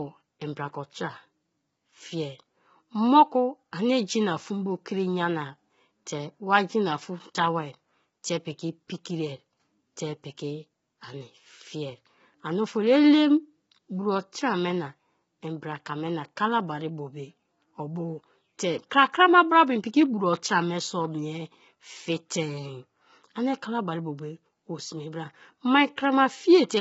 mbraka otera fiea; moku ani yen afu bo krin yana te wa genafu tawo te piki pikrie te piki ani fiea ani fori elem buru otera me na mbraka me na kalabari bo be obu teim; (kra kra ma bra bu inn piki buruotera me so mie fi teim, ani kalabari bo be o sme bra mai kra ma fie te